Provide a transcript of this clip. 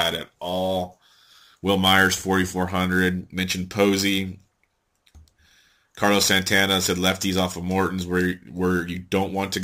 bad at all. Wil Myers, 4,400. Mentioned Posey. Carlos Santana said lefties off of Morton's where where you don't want to